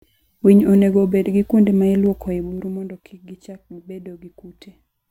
Winy onego obed gi kuonde ma ilwokoe buru mondo kik gichak bedo gi kute.